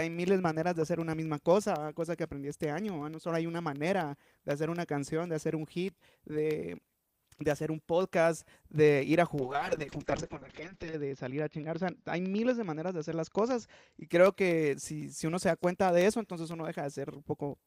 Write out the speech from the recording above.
hay miles de maneras de hacer una misma cosa, cosa que aprendí este año, no solo hay una manera de hacer una canción, de hacer un hit, de, de hacer un podcast, de ir a jugar, de juntarse con la gente, de salir a chingar. O sea, hay miles de maneras de hacer las cosas y creo que si, uno se da cuenta de eso, entonces uno deja de ser un poco